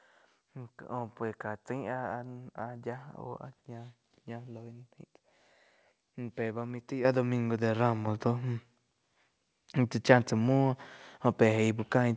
oh jo pues ká chain áh-áh yía au áh ña-ña loi ná jain tsa müh pe mai tai áh domingo de ramos do. Joh chá cháh tsá múo jo pé eig úh kain